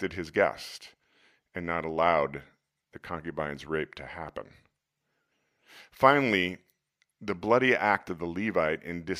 his guest and not allowed the concubine's rape to happen. Finally, the bloody act of the Levite in